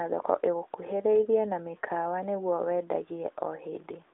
thoko igũkuhĩrĩirie na mĩkawa nĩguo wendagie o hĩndĩ